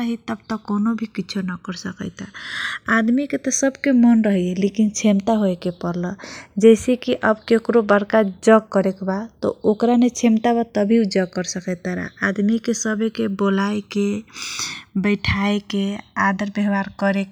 तँ कौनो भी कुसो नकरसकैता । आदमीके तँ सब के मन रहैये लेकिन क्षमता होइके परल । जैसेकि बरका जंग करेला तँ ओकरामे क्षमता बा तँ भी उ जग करसकैता । आदमी सबके बोलाएके, बैठाएके, आदर व्यावार करेके,